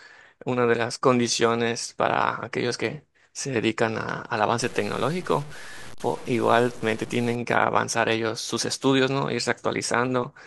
Una de las condiciones para aquellos que se dedican a- al avance tecnológico, po- igualmente tienen que avanzar ellos sus estudios, ¿no? Irse actualizando,